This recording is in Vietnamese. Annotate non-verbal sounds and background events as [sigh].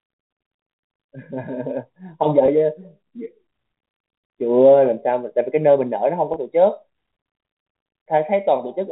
[laughs] không vậy chứ chưa làm sao mà tại vì cái nơi mình ở nó không có tổ chức thấy thấy toàn tổ chức